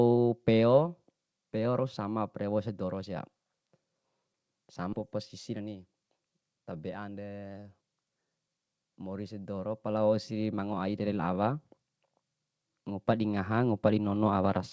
peo, peo rau samapa rewo aka doro rau sia, sama raupa posisinani tabeande more ese doro, pala si wausi mango aire lao awa, ngupa dingaha ngupa dinono awa